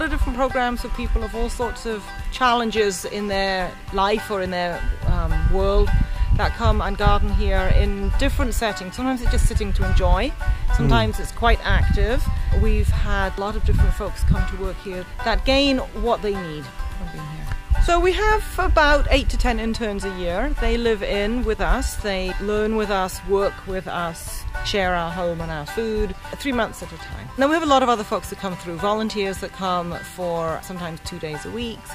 of different programs for people of all sorts of challenges in their life or in their um, world that come and garden here in different settings. Sometimes it's just sitting to enjoy, sometimes mm. it's quite active. We've had a lot of different folks come to work here that gain what they need. So we have about eight to ten interns a year. They live in with us, they learn with us, work with us, share our home and our food, three months at a time. Now we have a lot of other folks that come through, volunteers that come for sometimes two days a week,